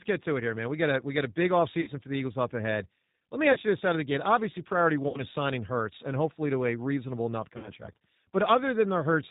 get to it here, man. We got a we got a big offseason for the Eagles up ahead. Let me ask you this out of the gate. Obviously, priority one is signing Hurts and hopefully to a reasonable enough contract. But other than the Hurts